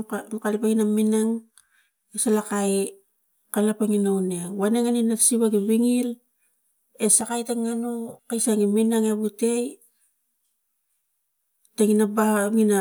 rangiga ina minang kusalakai kalapang ina aneng wauneng ina ga siva ga vingil e sakai ta nganu kaisang ga vinang ga vutai tangina ba avina